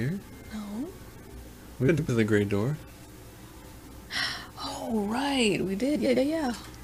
here? No. We've been to the Great Door. Oh, right, we did. Yeah, yeah.